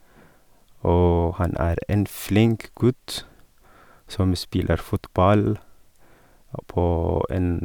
Og han er en flink gutt som spiller fotball på en